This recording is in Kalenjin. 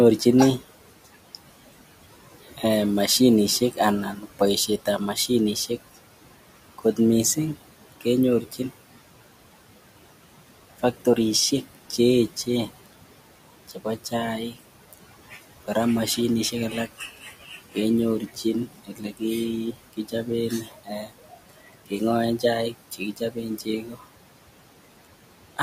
onyorchini eeh mashinishek anan boishetab moshinishek kot mising kenyorchin factorishek che echen chebo chaik, kora mashinishek alak chekinyorchin elekichoben kengoen chaik chekichoben cheko